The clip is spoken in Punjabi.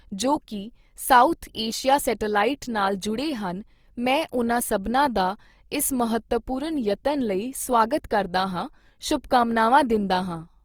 ਜੋ ਕਿ, ਸਾਊਥ ਏਸ਼ਿਯਾ ਸੈਟੇਲਾਇਟ ਨਾਲ ਜੁੜੇ ਹਨ, ਮੈਂ ਉਨਾਂ ਸਭਨਾਂ ਦਾ ਇਸ ਮਹੱਤਵਪੂਰਨ ਯਤਨ ਲਈ ਸਵਾਗਤ ਕਰਦਾ ਹਾਂ, ਸ਼ੁਭਕਾਮਨਾਵਾਂ ਦਿੰਦਾ ਹਾਂ।